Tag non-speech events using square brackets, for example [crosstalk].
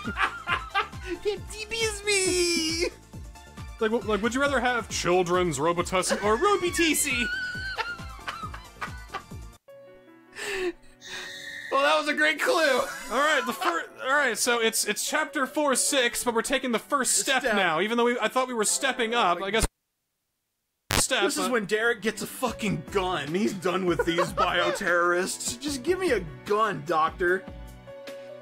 50 me. [laughs] like, like, would you rather have children's Robotus or Robitisi? well, that was a great clue. All right, the first. All right, so it's it's chapter four six, but we're taking the first step, step. now. Even though we, I thought we were stepping oh up, I guess step. This is when Derek gets a fucking gun. He's done with these bioterrorists. Just give me a gun, Doctor.